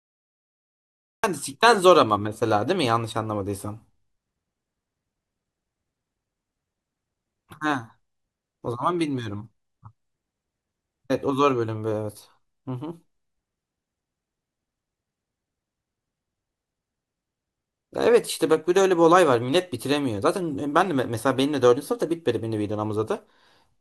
Mühendislikten zor ama mesela değil mi? Yanlış anlamadıysam. Ha, o zaman bilmiyorum. Evet o zor bölüm bu, evet. Hı hı. Ya Evet işte bak bir de öyle bir olay var. Millet bitiremiyor. Zaten ben de me- mesela benim de dördüncü sınıfta bitmedi benim bir dönem uzadı.